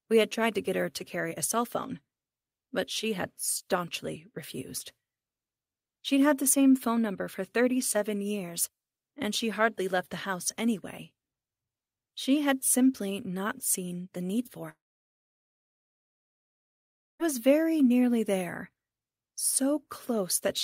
We had tried to get her to carry a cell phone, but she had staunchly refused. She'd had the same phone number for 37 years, and she hardly left the house anyway. She had simply not seen the need for was very nearly there so close that